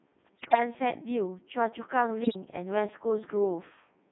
Sunset View Choa Chu Kang Link and West Coast Grove